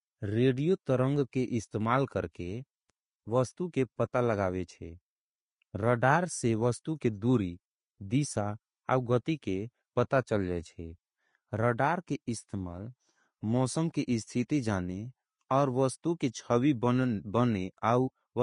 रेडियो तरंग के इस्थमाल करके वस्तु के पता लगावेच्छे। रडार से वस्तु के दूरी, दीसा आउ गती के पता चल्याच्छे। रडार के इस्थमाल, मौसम के इस्थीति जाने और वस्तु के छवी बनने आउ